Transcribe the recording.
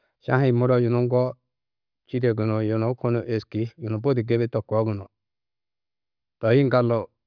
šahi-ĩ muro yunu ŋgo čîde gunú, kunu êski. Yunu budi gibi tokoo gunú, toi yiŋgaldu